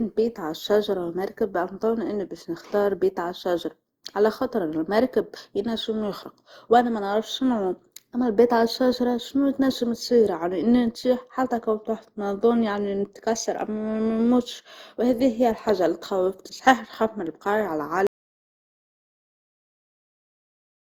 بيت عالشجره ومركب نظن أني باش نختار بيت عالشجره، علاخاطر المركب ينجم يغرق وأنا مانعرفش نعوم، أما البيت عالشجره شنوا تنجم تصير عليه حتى كان تروح تنوضوني أني نتكسر أما ما نموتش، وهاذي هي الحاجه اللي تخوف، صحيح نخاف من البقايه عالعالي